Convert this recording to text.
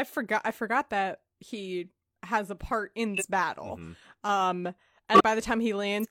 forgot I forgot that he has a part in battle. Mm-hmm. Um and by the time he lands